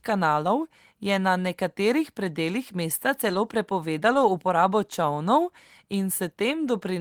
kanalov je na nekaterih predelih mesta celo prepovedalo uporabo čolnov in s tem